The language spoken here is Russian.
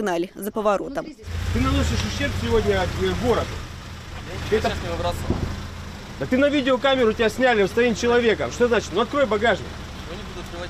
Догнали за поворотом. Ты наносишь ущерб сегодня э, городу. Это... Сейчас не выбрасывал. Да ты на видеокамеру тебя сняли, стоим человеком. Что значит? Ну открой багажник.